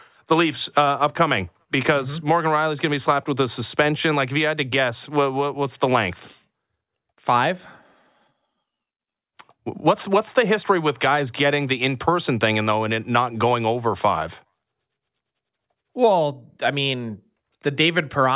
the Leafs uh, upcoming because mm-hmm. Morgan Rielly's gonna be slapped with a suspension. Like, if you had to guess, what, what, what's the length? Five. What's what's the history with guys getting the in person thing and though and it not going over five? Well, I mean, the David Perron